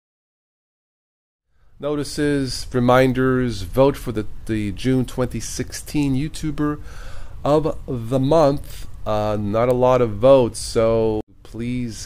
All right, a couple updates notices, reminders, vote for the, the June 2016 YouTuber of the month. Uh, not a lot of votes, so please